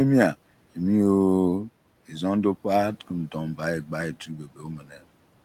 emiya emi oo ezon duo pua keme donbaye gbai egberi betuje be ome ne